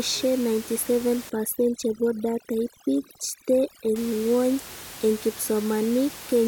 97% chebo datait bik chtee eng ngwony eng kipsomsonink